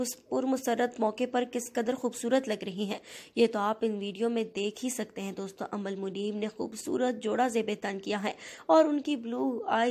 पुरमसरत मौके पर किस कदर खूबसूरत लग रही हैं ये तो आप इन वीडियो में देख ही सकते हैं दोस्तों अमल मुनीब ने खूबसूरत जोड़ा जेब तन किया है और उनकी ब्लू आइज़